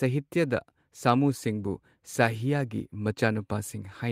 ꯁꯍꯤꯇ꯭ꯌꯗ ꯁꯥꯃꯨꯁꯤꯡꯕꯨ ꯁꯍ꯭ꯌꯥꯒꯤ ꯃꯆꯥꯅꯨꯄꯥꯁꯤꯡ ꯍꯥꯏꯅ